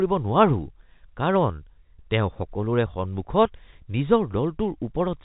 কৰিব নোৱাৰো কাৰণ তেওঁ সকলোৰে সন্মুখত নিজৰ দলটোৰ ওপৰত